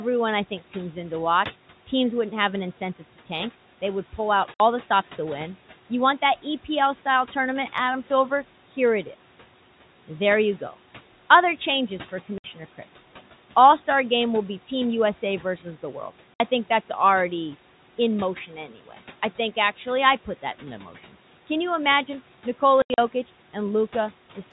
Everyone, I think, tunes in to watch. Teams wouldn't have an incentive to tank. They would pull out all the stops to win. You want that EPL style tournament, Adam Silver? Here it is. There you go. Other changes for Commissioner Krick. All star game will be Team USA versus the world. I think that's already in motion anyway. I think actually I put that into motion. Can you imagine Nikola Jokic and Luka